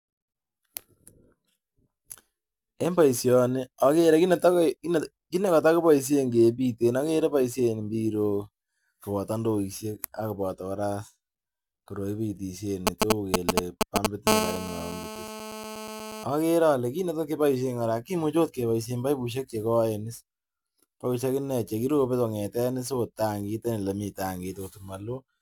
En boisioni ogere kiit nekotokiboisien kiiteen ogere boisien mbirok koboto ndoidiek ak koboto kora koroi kibitisien netou kele bambit inei lagini mobambit is, ogere ole kiit nekotokiboisien kora komuche ot keboisien baibusiek chegoen is, baibusiek inei chekirope kong'eten is ot tankit en olemiten tankit ng'ot ko maloo